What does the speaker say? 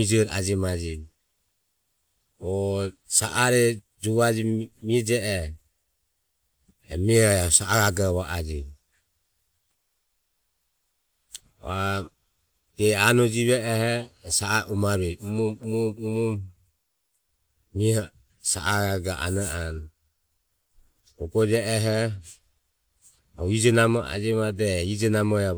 ijore ajemajeji. o sa are juvaje mie je oho e mioho sa a gagore va ajeji va oromo he a e anojive oho eho sa a umarueje. umoromo umoromo mioho sa a gagore ano anue. Bogo je oho e ijo namore ajemadoho eho ajemo